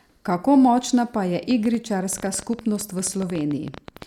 Kako močna pa je igričarska skupnost v Sloveniji?